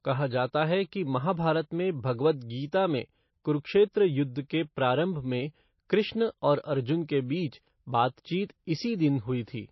कहा जाता है कि महाभारत में भगवद् गीता में कुरुक्षेत्र युद्ध के प्रारंभ में कृष्ण और अर्जुन के बीच बातचीत इसी दिन हुई थी।